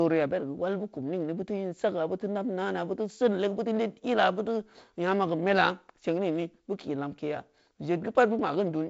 oreu ya beri geu ulal bu kum ningni buti in saga, buti nab nana, buti seutn legu buti neen ila buti yaa mageu mɗa seng ningni bu kii lemkeya, zed geu paɗ bu ma kin dun